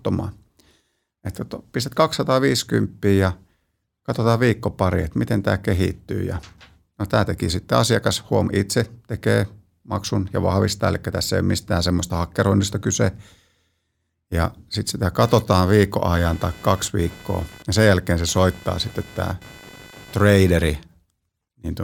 katsomaan. Että to, pistät 250 ja katsotaan viikko pari, että miten tämä kehittyy. Ja, no tämä teki sitten asiakas, huom itse tekee maksun ja vahvistaa, eli tässä ei ole mistään semmoista hakkeroinnista kyse – ja sitten sitä katsotaan viikon ajan tai kaksi viikkoa. Ja sen jälkeen se soittaa sitten tämä traderi niin